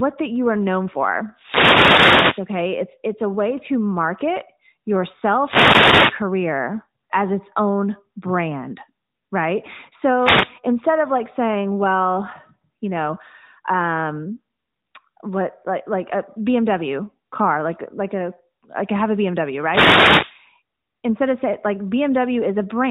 what that you are known for by the audience okay it's it's a way to market yourself and your career as its own brand right so instead of like saying well you know um what like like a bmw car like like a like i have a bmw right so instead of saying like bmw is a